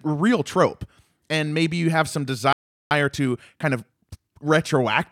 real trope and maybe you have some desire to kind of retroactively